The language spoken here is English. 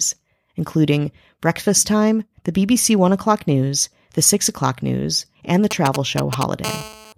including Breakfast Time, the BBC One O'Clock News, the 6 o'clock news, and the travel show Holiday.